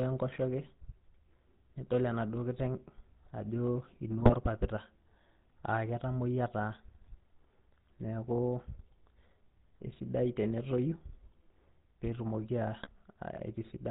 enkoshoke. nidool enaduoo kiteng' ajo inuaa orpapita.aa ketamoyia taa. neeku isidai tenetpyu pee etumoki aitisidana